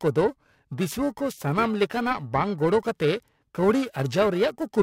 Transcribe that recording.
ᱠᱚᱫᱚ ᱫᱤᱥᱩᱣᱟᱹ ᱠᱚ ᱥᱟᱱᱟᱢ ᱞᱮᱠᱟᱱᱟᱜ ᱵᱟᱝ ᱜᱚᱲᱚ ᱠᱟᱛᱮ ᱠᱟᱹᱣᱰᱤ ᱟᱨᱡᱟᱣ ᱨᱮᱭᱟᱜ ᱠᱚ